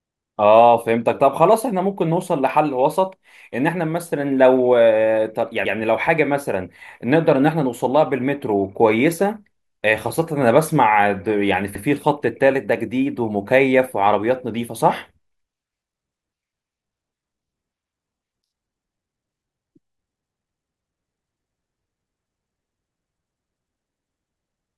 اه فهمتك طب خلاص احنا ممكن نوصل لحل وسط ان احنا مثلا لو آه، طب يعني لو حاجه مثلا نقدر ان احنا نوصل لها بالمترو كويسه آه، خاصه انا بسمع د- يعني في الخط الثالث ده جديد ومكيف وعربيات نظيفه صح